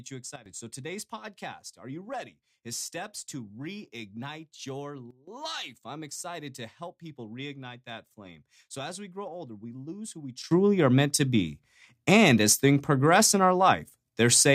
get you excited. So today's podcast, are you ready? Is steps to reignite your life. I'm excited to help people reignite that flame. So as we grow older, we lose who we truly are meant to be. And as things progress in our life, there's say